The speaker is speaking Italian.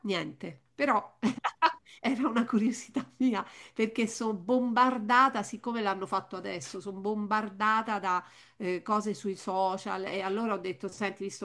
Niente, però era una curiosità mia perché sono bombardata, siccome l'hanno fatto adesso, sono bombardata da eh, cose sui social e allora ho detto, senti, visto